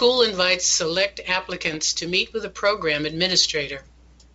school invites select applicants to meet with a program administrator.